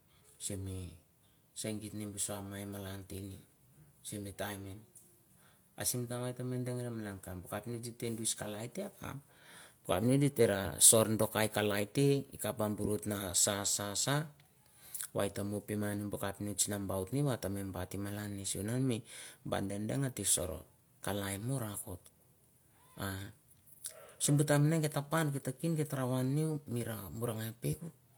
se mi segit ne mi bu so malan te simitiam asim tiam va te deng malan ka bu kepnits ti te dis kalai te akap va ngi ater a sor a kalai te gi kap te burut na sa sa sa va et ah mop ngan bu kepnits nambaut nge vaton mi bat i malana si ngu ba deng deng ate sor kalai ma rakot simbu taim me ne gite pan git ah kin git ah va niu mira murgei bit